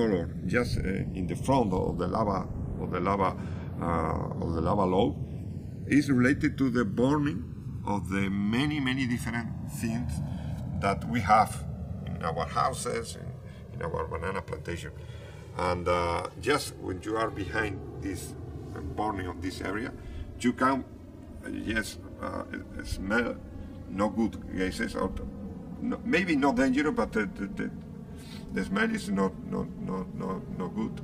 color just uh, in the front of the lava, of the lava uh, of the lava lobe is related to the burning of the many, many different things that we have in our houses, in, in our banana plantation. And uh, just when you are behind this uh, burning of this area, you can uh, yes uh, smell no good gases, or no, maybe not dangerous, but the, the, the, smell is not, not, not, not, not good.